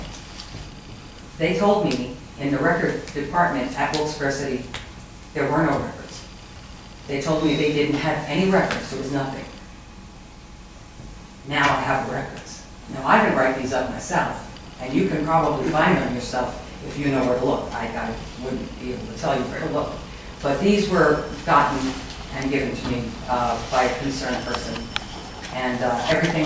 They told me in the record department at Wilkes-Barre City there were no records. They told me they didn't have any records. There was nothing. Now I have records. Now I can write these up myself, and you can probably find them yourself if you know where to look. I, I wouldn't be able to tell you where to look. But these were gotten and given to me uh, by a concerned person. And uh, everything